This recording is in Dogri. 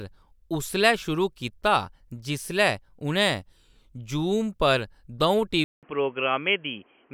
उसलै शुरू कीता जिसलै उʼनैं जूम पर द'ऊं टी.वी. प्रोग्रामें दी